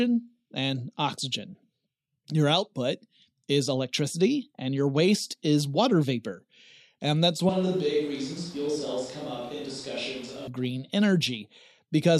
and oxygen. Your output is electricity, and your waste is water vapor. And that's one of the big reasons fuel cells come up in discussions of green energy, because